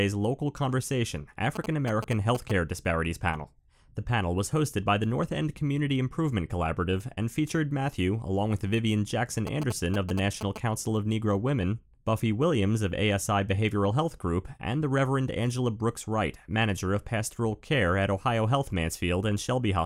Local Conversation African American Healthcare Disparities panel. The panel was hosted by the North End Community Improvement Collaborative and featured Matthew, along with Vivian Jackson Anderson of the National Council of Negro Women, Buffy Williams of ASI Behavioral Health Group, and the Reverend Angela Brooks Wright, manager of pastoral care at Ohio Health Mansfield and Shelby